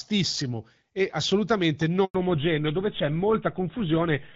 vastissimo e assolutamente non omogeneo, dove c'è molta confusione